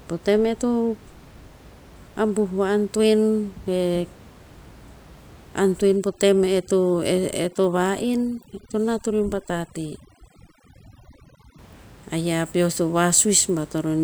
Po tem e to, abuh va antoen be antoen po tem e to- e to va'en. E to nat ureom pa tate. Aya peo to vasuis bat a ro